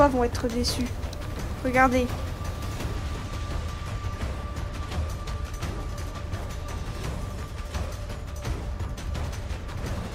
vont être déçus. Regardez,